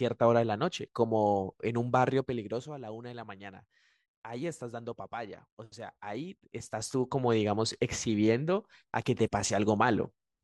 cierta hora de la noche, como en un barrio peligroso a la una de la mañana. Ahí estás dando papaya. O sea, ahí estás tú como, digamos, exhibiendo a que te pase algo malo.